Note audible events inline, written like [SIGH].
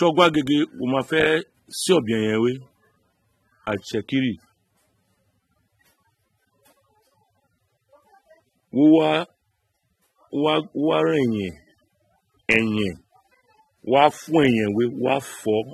tsogun gege wo ma fe se obeyen we [UNINTELLIGIBLE] itsekiri [NOISE] wo wa wo wa ra eyen eyen [NOISE] wa fo eyen we wo wa fo